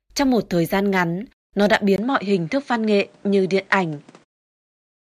Trong một thời gian ngắn, nó đã biến mọi hình thức văn nghệ như điện ảnh, hí kịch,